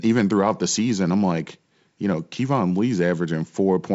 even throughout the season, I'm like, you know, Keyvone Lee's averaging four point